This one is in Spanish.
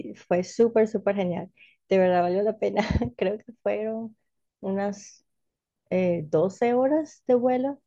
fue súper, súper genial. De verdad valió la pena. Creo que fueron unas eh, 12 horas de vuelo,